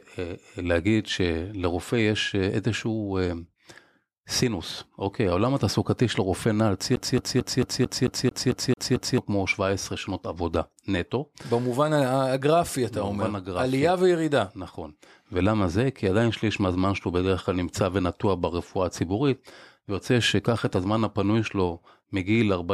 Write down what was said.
אה, להגיד שלרופא יש איזשהו סינוס, אוקיי, העולם התעסוקתי של רופא נע על ציר כמו 17 שנות עבודה נטו. במובן הגרפי אתה במובן אומר, הגרפי. עלייה וירידה. נכון, ולמה זה? כי עדיין שליש מהזמן שלו בדרך כלל נמצא ונטוע ברפואה הציבורית, ויוצא שקח את הזמן הפנוי שלו מגיל